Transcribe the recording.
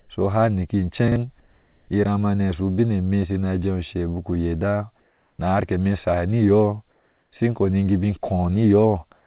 yo har nikin cenŋ wan hane ashu ubiŋeme na jɛɛn ushe buku yarda nahar ke me shi shai